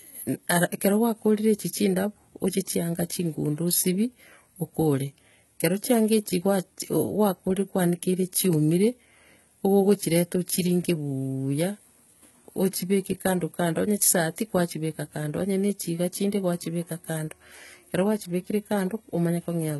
Ala- ekero kwakorire echi chindabu, oche chianga chingundo osibie okore. Ekero chianga echi kwachi- kwakorire kwaanekeirie chiaomire, nigo okochireta ochiringe buuuuya, ochibeke kando kando, onye ne echisati, kwachibeka kando, onya ne echi iga echinde kwachibeka kando, ekero kwachibekire kando, omanye kong'ea